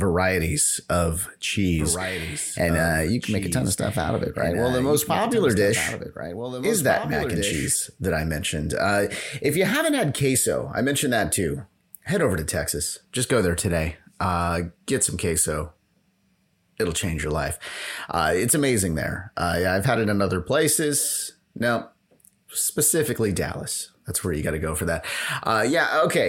varieties of cheese, and uh, you can make a ton of stuff out of it, right? Well, the most popular dish is that mac and cheese that I mentioned. Uh, if you haven't had queso, I mentioned that too. Head over to Texas. Just go there today. Uh, get some queso. It'll change your life. Uh, it's amazing there. Uh, I've had it in other places. No, specifically Dallas. That's where you got to go for that. Uh, yeah, okay.